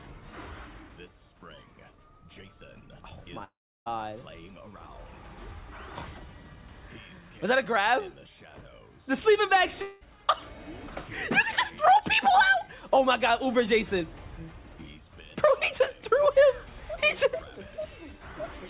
This spring, Jason oh my God. playing around. Was that a grab? The, the sleeping bag shit. you can just throw people out. Oh my god, Uber Jason. Bro, he just threw him. He just.